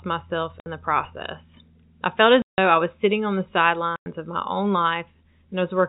myself in the process. I felt as though I was sitting on the sidelines of my own life and I was